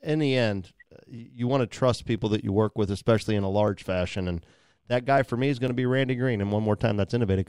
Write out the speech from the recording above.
in the end, you want to trust people that you work with, especially in a large fashion. And that guy for me is going to be Randy Green. And one more time, that's